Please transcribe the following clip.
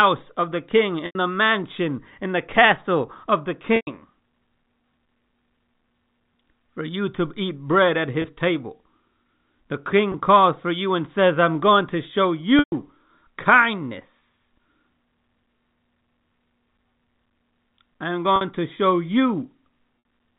house of the king, in the mansion, in the castle of the king. For you to eat bread at his table. The king calls for you and says, I'm going to show you kindness. I'm going to show you